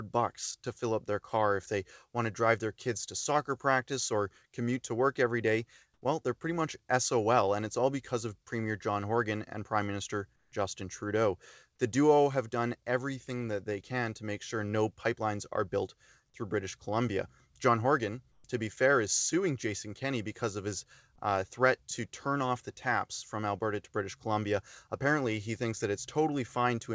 bucks to fill up their car if they want to drive their kids to soccer practice or commute to work every day. Well, they're pretty much SOL, and it's all because of Premier John Horgan and Prime Minister Justin Trudeau. The duo have done everything that they can to make sure no pipelines are built through British Columbia. John Horgan, to be fair, is suing Jason Kenney because of his uh, threat to turn off the taps from Alberta to British Columbia. Apparently, he thinks that it's totally fine to